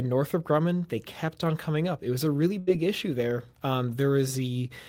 and Northrop Grumman they kept on coming up. It was a really big issue there. Um, there was the